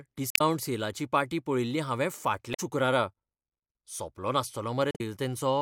Discount सेलाची पाटी पळयल्ली हावें फाटल्या शुक्रारा. सोंपलो नास्तलो मरे सेल तेंचो?